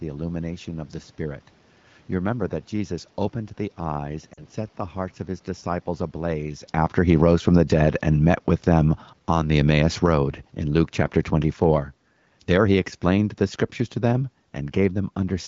the illumination of the Spirit. You remember that Jesus opened the eyes and set the hearts of his disciples ablaze after he rose from the dead and met with them on the Emmaus Road in Luke chapter 24. There he explained the scriptures to them and gave them